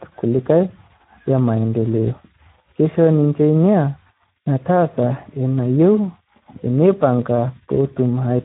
kulikai e maendeleo keishoo ninchee nia meetasa nayou teneipang'a peetum